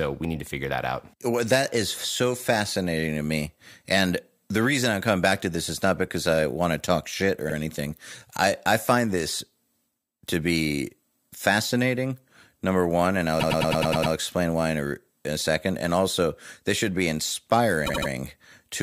we need to figure that out. Well, that is so fascinating to me. And the reason I'm coming back to this is not because I want to talk shit or anything. I, I find this to be fascinating, number one, and I'll explain why in a, in a second. And also, this should be inspiring to